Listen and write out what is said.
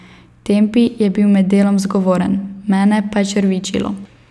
Tempi je bil med delom zgovoren, mene pa je črvičilo.